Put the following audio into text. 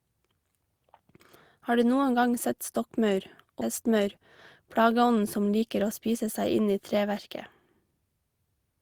Har du noen gang sett stokkmaur, hestemaur, plageånden som liker å spise seg inn i treverket?